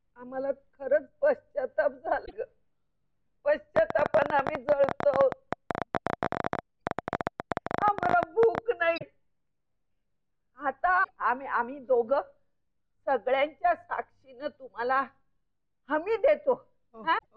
आम्हाला खरंच पश्चाताप झालाय ग पश्चातापान आम्ही जळतो आम्हाला भूक नाही आता आम्ही आम्ही दोघ सगळ्यांच्या साक्षीनं तुम्हाला हमी देतो हो, हा हो.